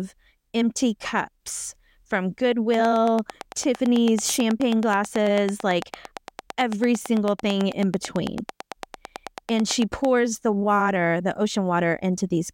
empty cups from Goodwill, Tiffany's, champagne glasses, like every single thing in between and she pours the water, the ocean water, into these